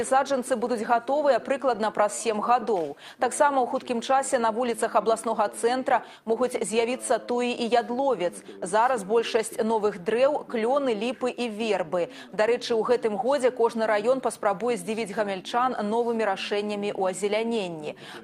саджанцы будуць гатовыя прыкладна праз 7 гадоў. Таксама ў хуткім часе на вуліцах абласнога цэнтра могуць з'явіцца туі і ядловец. Зараз большасць новых дрэў, клёны, ліпы і вербы. Дарэчы, у гэтым годзе кожны раён паспрабуе здзівіць гамельчан новымі рашэннямі ў азеляненні.